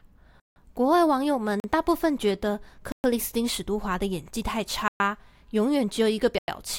国外网友们大部分觉得克里斯汀·史都华的演技太差，永远只有一个表